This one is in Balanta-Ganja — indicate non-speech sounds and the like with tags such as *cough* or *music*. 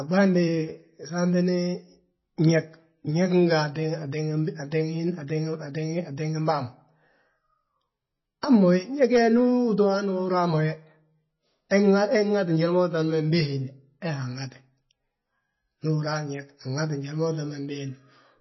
aɓaande saantini gñég, gñég ngi *hesitation* ateeng-ateeng-ateeng-ateeng-ateenginbàa man hamma wi ñég ndu uto hanu uraama. He nŋate njalo ubiiŧa be mbii hiinde, he ha anŋate ndu unraa gñég anŋate njali ma ubiiŧa be mbii hiindi ma.